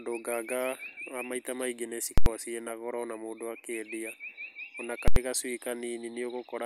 tondũ nganga maita maingĩ nĩ cikoragwo ciĩna goro ona mũndũ akĩendia ona karĩ gacui kanini nĩ ũgũkũra